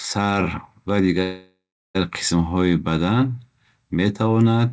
сар ва дигар қисмҳои бадан метавонанд